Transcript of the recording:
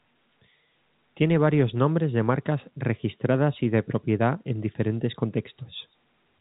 Tiene varios nombres de marcas registradas y de propiedad en diferentes contextos.